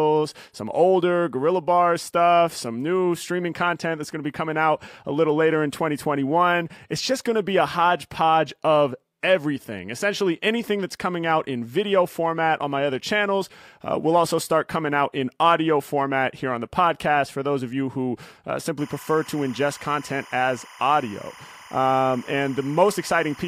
some older Guerrilla Bar stuff, some new streaming content that's going to be coming out a little later in 2021. It's just going to be a hodgepodge of everything. Essentially, anything that's coming out in video format on my other channels uh, will also start coming out in audio format here on the podcast for those of you who uh, simply prefer to ingest content as audio. Um, and the most exciting piece